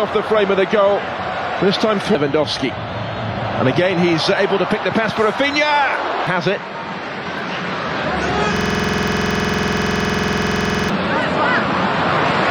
off the frame of the goal. This time Lewandowski. And again he's able to pick the pass for Raphinha. Has it.